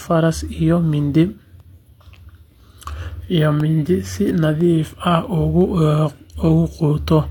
faras iyo mindi si nadiif ah ugu quuto